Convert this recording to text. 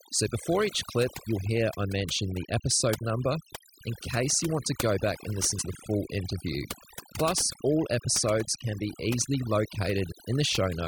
So before each clip, you'll hear I mention the episode number in case you want to go back and listen to the full interview. Plus, all episodes can be easily located in the show